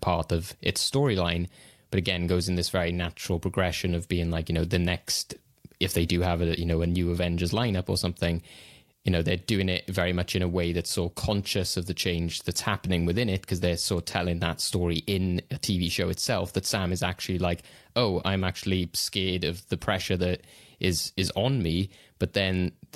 part of its storyline but again goes in this very natural progression of being like you know the next if they do have a you know a new avengers lineup or something you know they're doing it very much in a way that's so conscious of the change that's happening within it because they're so telling that story in a tv show itself that sam is actually like oh i'm actually scared of the pressure that is is on me but then